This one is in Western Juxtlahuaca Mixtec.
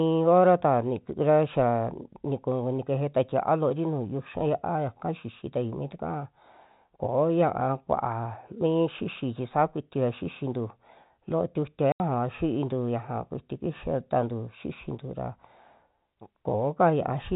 i'i hora taa ni xia niku nikeje ta tia'a loori nuu yiuxa yia'a, yaka xixitai mi takaa ko'o ña'a kua'a ni xixi chi sakuitiva xixintu loo tiutia ñaja'va xi'intu ñaja kuiti kixatantu xixintu ra ko'o ka ñiaa